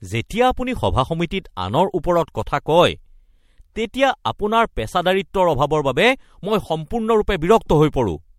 যেতিয়া আপুনি সভা-সমিতিত আনৰ ওপৰত কথা কয় তেতিয়া আপোনাৰ পেচাদাৰিত্বৰ অভাৱৰ বাবে মই সম্পূৰ্ণৰূপে বিৰক্ত হৈ পৰোঁ।